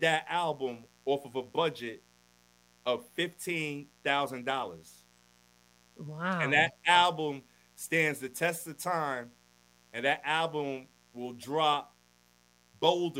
that album off of a budget of $15,000. Wow. And that album stands the test of time. And that album will drop boulders